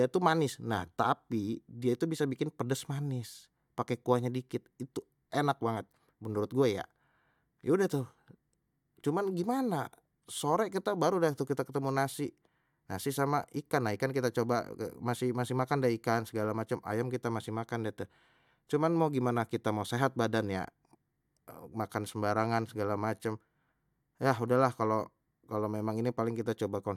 tuh manis nah tapi dia itu bisa bikin pedas manis, pakai kuahnya dikit itu enak banget menurut gue ya. Ya udah tuh cuman gimana sore kita baru deh tuh kita ketemu nasi, nasi sama ikan nah ikan kita coba masih masih makan deh ikan segala macem, ayam kita masih makandeh tu cuman mau gimana kita mau sehat badannya, makan sembarangan segala macam yah udahlah kalau kalau memang ini paling kita coba